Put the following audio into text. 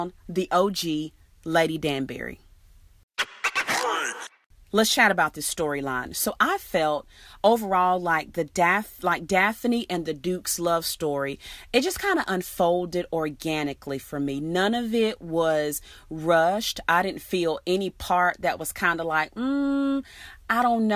the OG, Lady Danbury let's chat about this storyline. So I felt overall like the Daph like Daphne and the Duke's love story, it just kind of unfolded organically for me. None of it was rushed. I didn't feel any part that was kind of like, mm, I don't